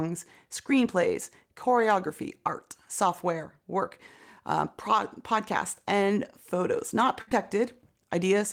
screenplays, choreography, art, software, work, uh, pro- podcasts, and photos. Not protected ideas,